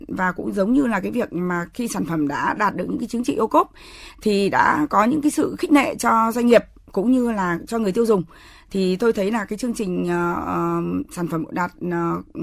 và cũng giống như là cái việc mà khi sản phẩm đã đạt được những cái chứng chỉ ô cốp thì đã có những cái sự khích lệ cho doanh nghiệp cũng như là cho người tiêu dùng thì tôi thấy là cái chương trình uh, sản phẩm đạt uh,